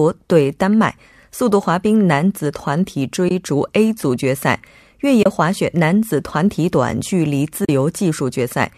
国对丹麦、速度滑冰男子团体追逐 A 组决赛、越野滑雪男子团体短距离自由技术决赛。